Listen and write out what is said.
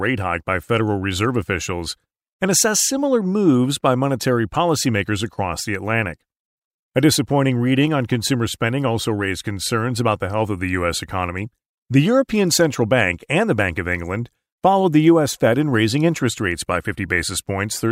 rate hike by Federal Reserve officials and assessed similar moves by monetary policymakers across the Atlantic. A disappointing reading on consumer spending also raised concerns about the health of the U.S. economy. The European Central Bank and the Bank of England followed the U.S. Fed in raising interest rates by 50 basis points